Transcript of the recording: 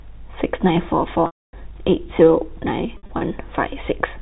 six nine four four eight Zero nine one five six